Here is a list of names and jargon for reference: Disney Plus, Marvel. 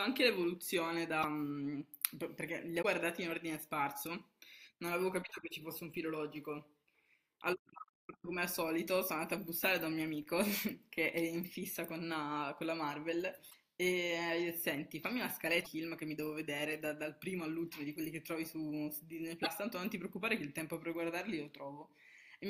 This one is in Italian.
anche l'evoluzione da... mm, per- perché li guardati in ordine sparso, non avevo capito che ci fosse un filologico. Allora, come al solito, sono andata a bussare da un mio amico che è in fissa con, la con la Marvel e gli ho detto, senti, fammi una scaletta film che mi devo vedere da- dal primo all'ultimo di quelli che trovi su, su Disney Plus, tanto non ti preoccupare che il tempo per guardarli lo trovo. E mi